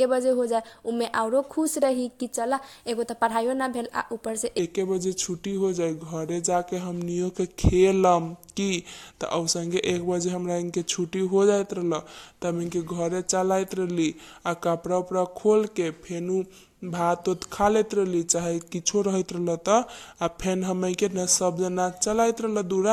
बजे होजाए। उमे आउरो खुस रही की चल एगो त पढाई यो ध भेल । आ उपरसे एके बजे छुट्टी होजाइ । गरे जाके हमनी योके खेलम कि ‌। त ओइसन के हमनी के छुटी होजाइत रहल। त हमनी के घरे चल आइत रहली कपडा खोल ओल के फेनु भात ओत खालेइत रहली चाहे किछो रहैत रहल त । आ फेन हमनी के न सब जना चल आइत रहल